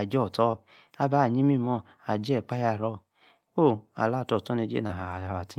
ajor-ostor, aba ayie immimor aji ekpara-rior, ooh alaah tor, ostomejie na-han atie